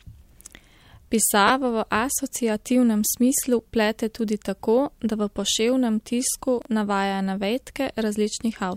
Pisavo v asociativnem smislu plete tudi tako, da v poševnem tisku navaja navedke različnih